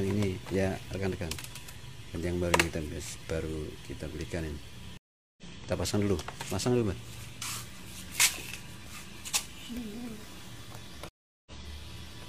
yang ini ya rekan-rekan ganti yang baru ini kita baru kita belikan ini kita pasang dulu pasang dulu mbak